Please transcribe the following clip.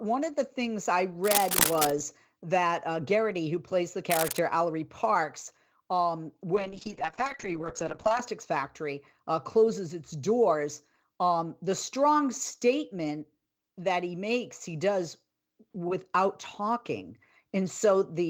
one of the things I read was that uh, Gerety, who plays the character Allery Parks, um, when he that factory works at a plastics factory, uh, closes its doors. Um, the strong statement that he makes, he does without talking and so the